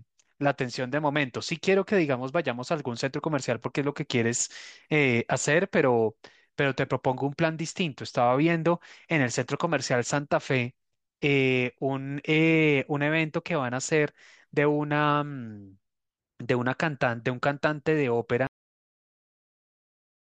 la atención de momento. Sí quiero que, digamos, vayamos a algún centro comercial porque es lo que quieres eh, hacer, pero, pero te propongo un plan distinto. Estaba viendo en el centro comercial Santa Fe eh, un, eh, un evento que van a hacer de una... mm, de una cantante, de un cantante de ópera caso